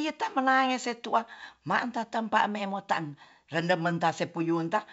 kita menanges se tua ma'ta tampame motan rendementan sepunyunta